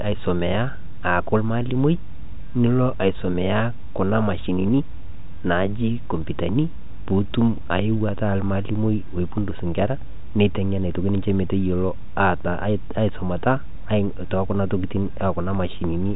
aisumiya aaku ormalimui Nilo aisumiya Kuna mashinini, naaji computani pee etum ayeu ataa ormalimui oisum enkera neiteng'eni ninche metayiolo aisumata too Kuna mashinini